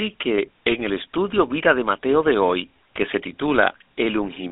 que en el estudio Vida de Mateo de hoy, que se titula El